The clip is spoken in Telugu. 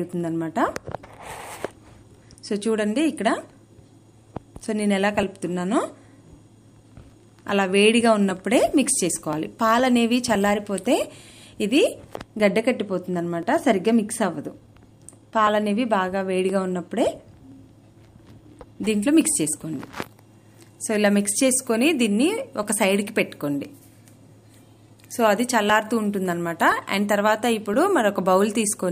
అవుతుందన్నమాట సో చూడండి ఇక్కడ సో నేను ఎలా కలుపుతున్నానో అలా వేడిగా ఉన్నప్పుడే మిక్స్ చేసుకోవాలి పాలు అనేవి చల్లారిపోతే ఇది గడ్డ కట్టిపోతుంది అనమాట సరిగ్గా మిక్స్ అవ్వదు పాలనేవి బాగా వేడిగా ఉన్నప్పుడే దీంట్లో మిక్స్ చేసుకోండి సో ఇలా మిక్స్ చేసుకొని దీన్ని ఒక సైడ్కి పెట్టుకోండి సో అది చల్లారుతూ ఉంటుందన్నమాట అండ్ తర్వాత ఇప్పుడు మరొక బౌల్ తీసుకొని